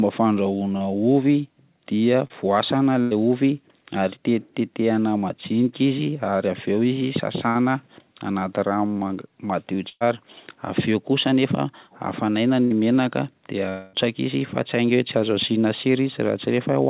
fandrahoana ovy dia voasana lay ovy ary tetitetehana majinika izy ary aveo izy sasana anaty rano mang- madio tsara, avy eo kosa nefa afanaina ny menaka de arotsaka izy fa saingy tsy azo asiana sira izy raha tsy rehefa